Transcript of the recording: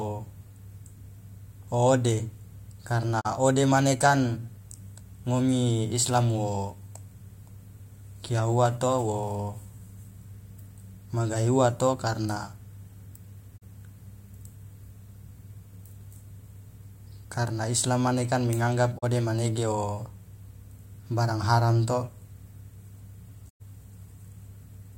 ode karna ode mane kan ngomi islam wo kia uwa to wo magae uwa to karna karna islam mane kan mi nganggap ode manege o barang haram to.